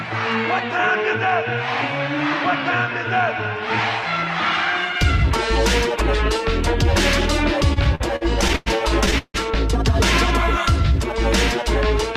What time is it? What time is it?